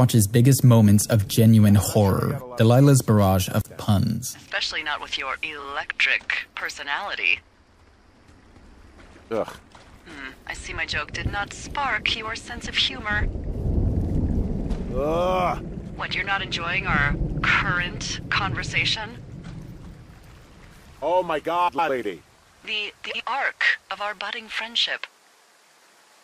biggest moments of genuine horror Delilah's barrage of puns. Especially not with your electric personality. Ugh. Hmm, I see my joke did not spark your sense of humor. Ugh. What, you're not enjoying our current conversation? Oh my god, lady. The, the arc of our budding friendship.